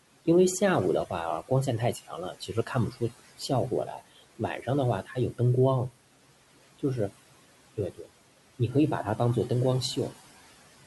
因为下午的话光线太强了，其实看不出效果来。晚上的话，它有灯光，就是，对对，你可以把它当做灯光秀。